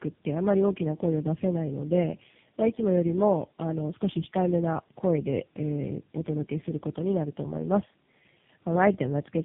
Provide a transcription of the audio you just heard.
くってあまり大きな声を出せないので、まあ、いつもよりもあの少し控えめな声で、えー、お届けすることになると思います Alright then let's get